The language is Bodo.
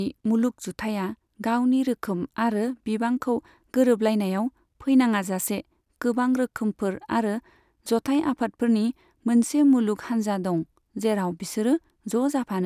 मुलुग जुथाइया गावनि रोखोम आरो बिबांखौ गोरोबलायनायाव फैनाङाजासे गोबां रोखोमफोर आरो जथाइ आफादफोरनि मोनसे मुलुग हानजा दं, जेराब बिसोरो ज' जाफानो